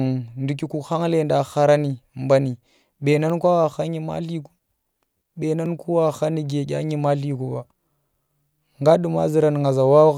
nduki khang nleeda kharan ban beenan wa kha nyemalti beenanku wa kha nuke dya nymatli ku ɓa nga duna zuran za ka